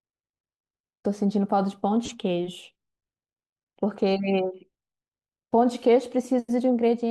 Tô sentindo falta de pão de queijo, porque pão de queijo precisa de um ingrediente